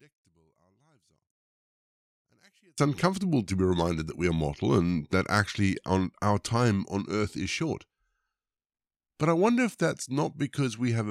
unpredictable our lives are. And actually, it's uncomfortable to be reminded that we are mortal and that actually on, our time on earth is short. But I wonder if that's not because we have a